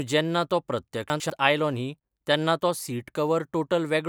जेन्ना तो प्रत्यक्षांत आयलो न्ही तेन्ना तो सीट कवर टोटल वेगळो